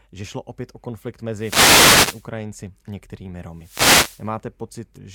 že šlo opět o konflikt mezi některými Ukrajinci, některými Romy. Nemáte pocit,